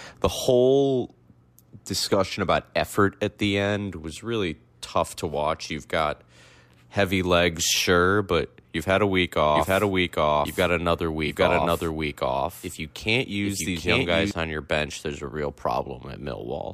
the whole discussion about effort at the end was really tough to watch. You've got heavy legs, sure, but you've had a week off. You've got another week off. If you can't use these young guys on your bench, there's a real problem at Millwall.